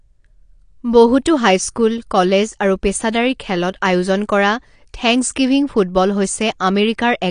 বহুতো high school, college আৰু পেছাদাৰী খেলত আয়োজন কৰা থেংকছগিভিং ফুটবল হৈছে আমেৰিকাৰ